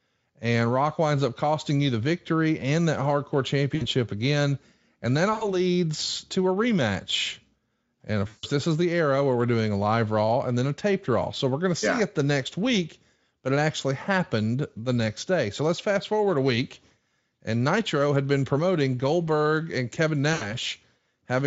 And Rock winds up costing you the victory and that hardcore championship again. And then leads to a rematch. And of this is the era where we're doing a live Raw and then a taped Raw. So we're going to see yeah. it the next week, but it actually happened the next day. So let's fast forward a week. And Nitro had been promoting Goldberg and Kevin Nash having